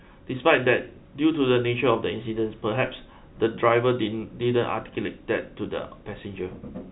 despite that due to the nature of the incident perhaps the driver did didn't articulate that to the passenger